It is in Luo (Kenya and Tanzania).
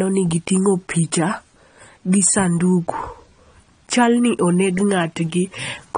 ni giting'o picha gi sanduk. Chal ni oneg ng'atgi,